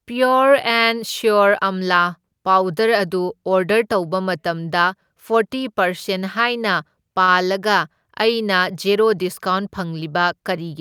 Pure and sure ꯑꯝꯂꯥ powder ꯑꯗꯨ order ꯇꯧꯕ ꯃꯇꯝꯗ ꯐꯣꯔꯇꯤ ꯄꯥꯔꯁꯦꯟ ꯍꯥꯏꯅ ꯄꯥꯜꯂꯒ ꯑꯩꯅ ꯖꯦꯔꯣ ꯗꯤꯁꯀꯥꯎꯟꯠ ꯐꯪꯂꯤꯕ ꯀꯥꯔꯤꯒꯤꯅꯣ?